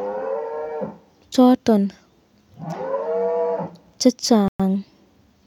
choton chechang